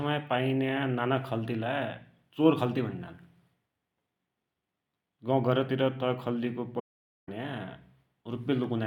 पाइन्या नाना खल्ती लाइ चोर खल्ती भुण्णान। गौघर तिर तै खल्तीको भुण्या रूप्या लुकुनाकी